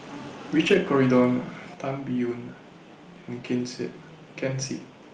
Richard Corridon Tan Biyun and King Seet Ken Seet